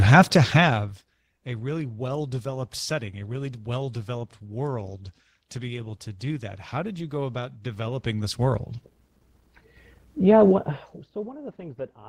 have to have a really well developed setting, a really well developed world to be able to do that. How did you go about developing this world? Yeah. so one of the things that